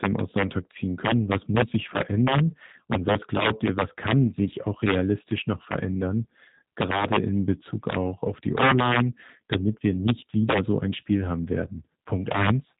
aus Sonntag ziehen können? Was muss sich verändern? Und was glaubt ihr, was kann sich auch realistisch noch verändern? Gerade in Bezug auch auf die O-Line, damit wir nicht wieder so ein Spiel haben werden. Punkt 1.